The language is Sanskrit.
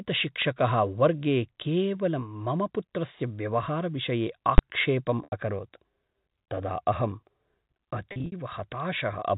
सङ्गीतशिक्षकः वर्गे केवलं मम पुत्रस्य व्यवहारविषये आक्षेपम् अकरोत् तदा अहम् अतीव हताशः